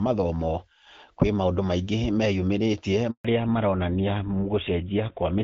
mathomo kwĩ maũndũ maingĩ meyumĩrĩtĩe marĩa maronania gũcenjia kwa